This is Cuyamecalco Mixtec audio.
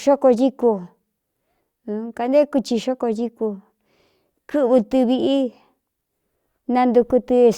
íku kantéku chi xóko íku kɨꞌvɨ tɨ viꞌi nantuku tɨ